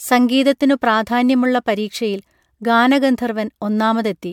സംഗീതത്തിനു പ്രാധാന്യമുള്ള പരീക്ഷയിൽ ഗാനഗന്ധർവൻ ഒന്നാമതെത്തി